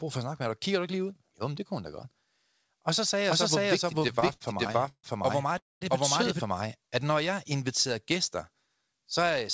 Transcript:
brug for at snakke med dig, kigger du ikke lige ud? Jo, men det kunne hun da godt. Og så sagde jeg så, hvor vigtigt det var for mig, og hvor meget det betød for mig, at når jeg inviterer gæster, så